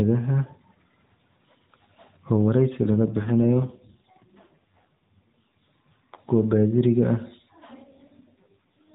oo wareysi laga bixinayo, luwo badiriga ah